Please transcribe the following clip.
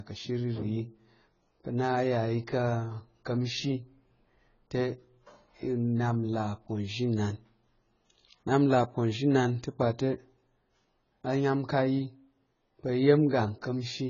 kashe iriri yi pa̱ na yayi ka̱ nka̱mshi te nnaplà aponzhinan nnap là aponzhinan ta pate, a nyan ko ayi pa̱ iya̱m iga ka̱mshi